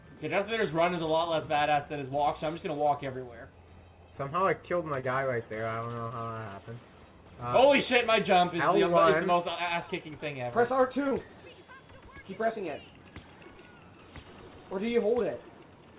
Okay, Darth Vader's run is a lot less badass than his walk, so I'm just gonna walk everywhere. Somehow I killed my guy right there. I don't know how that happened. Uh, Holy shit, my jump is, the, is the, most ass-kicking thing ever. Press R2. Keep pressing it. Or do you hold it?